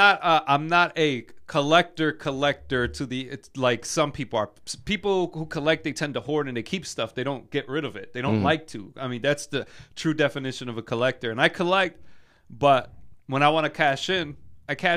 not. Uh, I'm not a collector collector to the it's like some people are people who collect they tend to hoard and they keep stuff they don't get rid of it they don't mm. like to i mean that's the true definition of a collector and i collect but when i want to cash in i cash